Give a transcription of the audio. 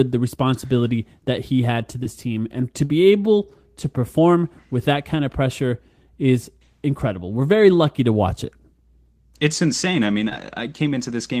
the responsibility that he had to this team. And to be able to perform with that kind of pressure is incredible. We're very lucky to watch it it's insane. I mean, I, I, came into this game